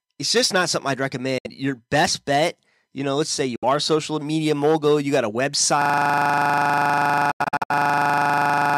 it's just not something I'd recommend. Your best bet, you know, let's say you are social media mogul, you got a website,